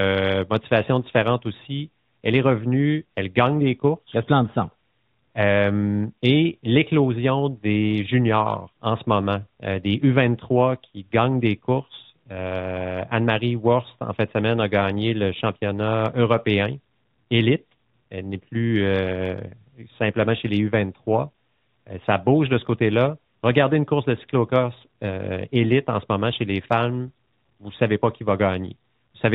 euh, motivation différente aussi. Elle est revenue, elle gagne des courses. Resplendissante. Euh, et l'éclosion des juniors en ce moment, euh, des U23 qui gagnent des courses. Euh, Anne-Marie Worst, en fin de semaine, a gagné le championnat européen élite. Elle n'est plus simplement chez les U23. ça bouge de ce côté-là. Regardez une course de cyclocross élite en ce moment chez les femmes. Vous ne savez pas qui va gagner. Vous savez